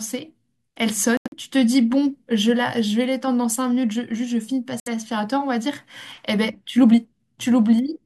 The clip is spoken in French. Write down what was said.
lancée, elle sonne, tu te dis, bon, je, la, je vais l'étendre dans 5 minutes, je, juste je finis de passer l'aspirateur, on va dire. Eh ben, tu l'oublies. Tu l'oublies.